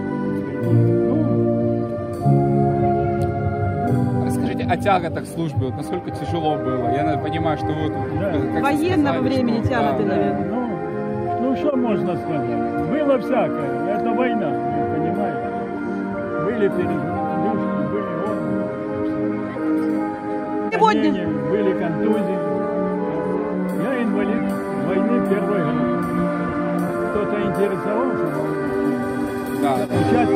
Ну, расскажите о а тяготах службы, вот насколько тяжело было. Я понимаю, что вот... Да. Военного сказали, времени что, тяготы, да, наверное. Ну, ну, что можно сказать? Было всякое. Это война, понимаете? Были передвижки, были вот... Сегодня... Были контузии. Я инвалид войны первой кто-то интересовался? Да. Участник